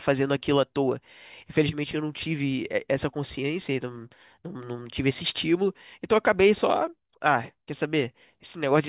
fazendo aquilo à toa. Infelizmente, eu não tive eh, essa consciência, então, não, não tive esse estímulo, então eu acabei só. Ah, quer saber? Esse negócio de